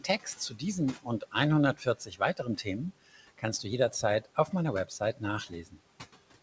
Text zu diesem und 140 weiteren Themen kannst du jederzeit auf meiner Website nachlesen.